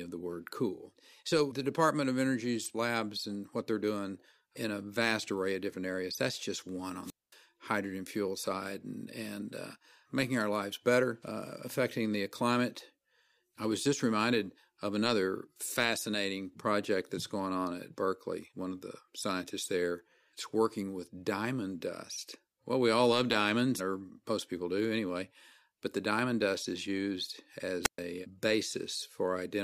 of the word cool. So, the Department of Energy's labs and what they're doing in a vast array of different areas. That's just one on hydrogen fuel side and, and uh, making our lives better, uh, affecting the climate. I was just reminded of another fascinating project that's going on at Berkeley. One of the scientists there is working with diamond dust. Well, we all love diamonds, or most people do anyway, but the diamond dust is used as a basis for